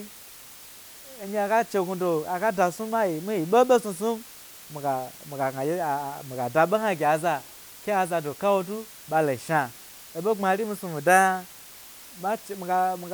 aga chegnudo aga da snu ayi mi yi ɓeɓe snu snu m miga da benɗye hna gi aza ke azado kawo du ɓa lo shna eɓe gbmari mi snu mi da yna, ma ma miga mi